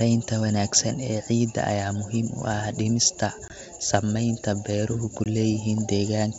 Maareynta wanaagsan ee ciidda ayaa muhiim u ah dhimista saameynta beeruhu ku leeyihiin deegaanka.